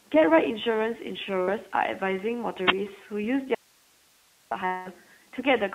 get right insurance Insurers are advising motorists who use their hire to get the